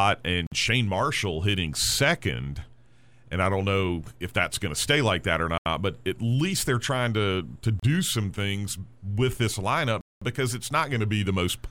and Shane Marshall hitting second and I don't know if that's going to stay like that or not. But at least they're trying to to do some things with this lineup because it's not going to be the most